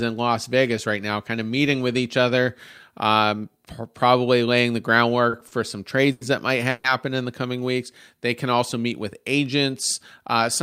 in Las Vegas right now, kind of meeting with each other, um, probably laying the groundwork for some trades that might happen in the coming weeks. They can also meet with agents. Uh,